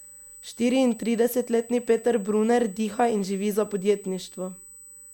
Štiriintridesetletni Peter Bruner diha in živi za podjetništvo.